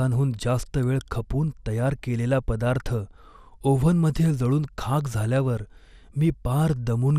तासांहून जास्त वेळ खपून तयार केलेला पदार्थ ओव्हनमध्ये जळून खाक झाल्यावर मी पार दमून